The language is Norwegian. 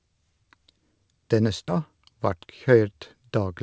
Denne strekninga vart køyrd dagleg.